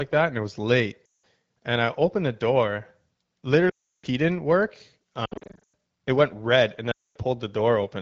like that, and it was late. And I opened the door. Literally, key didn't work. Um, yeah. It went red, and then pulled the door open,